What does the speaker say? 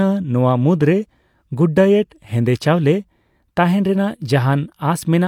ᱱᱚᱣᱟ ᱢᱩᱫᱽᱨᱮ ᱜᱩᱰᱰᱟᱭᱮᱴ ᱦᱮᱸᱫᱮ ᱪᱟᱣᱞᱮ ᱛᱟᱦᱮᱱ ᱨᱮᱱᱟᱜ ᱡᱟᱦᱟᱱ ᱟᱥ ᱢᱮᱱᱟᱜ